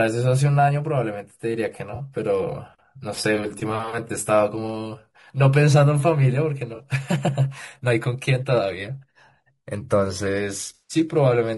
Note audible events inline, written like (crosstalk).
eso hace un año, probablemente te diría que no, pero no sé, últimamente he estado como no pensando en familia porque no, (laughs) no hay con quién todavía. Entonces, sí,